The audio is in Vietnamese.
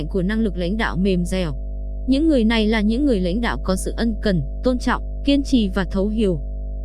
của năng lực lãnh đạo mềm dẻo. Những người này là những người lãnh đạo có sự ân cần, tôn trọng, kiên trì và thấu hiểu.